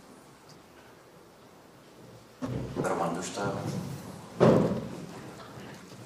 Roman Dušta.